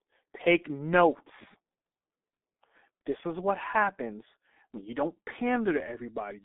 Take notes. This is what happens when you don't pander to everybody.